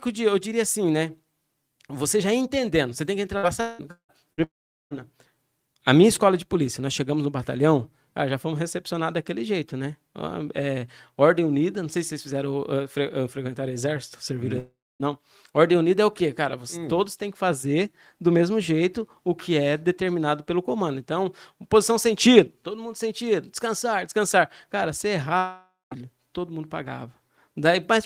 de, eu diria assim, né? Você já entendendo, você tem que entrar lá sabendo. Cara, primeira semana, a minha escola de polícia, nós chegamos no batalhão, ah, já fomos recepcionados daquele jeito, né? Ah, é, Ordem Unida, não sei se vocês fizeram uh, fre uh, ah, frequentar exército, servir o não. Ordem Unida é o quê, cara? Você, hum. Todos têm que fazer do mesmo jeito o que é determinado pelo comando. Então, posição sentido, todo mundo sentido, descansar, descansar. Cara, você errava, filho, todo mundo pagava. Daí, mas